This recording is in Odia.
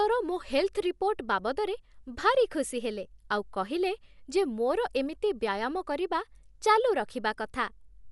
ମୋ' ହେଲ୍‌ଥ୍ ରିପୋର୍ଟ ବାବଦରେ ଭାରି ଖୁସି ହେଲେ ଆଉ କହିଲେ ଯେ ମୋର ଏମିତି ବ୍ୟାୟାମ କରିବା ଚାଲୁ ରଖିବା କଥା ।